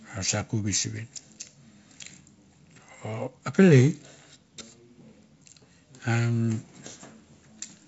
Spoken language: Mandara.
a vasa a ko ves ven. O akelei umm